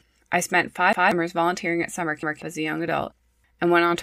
I spent five summers volunteering at summer camp as a young adult and went on to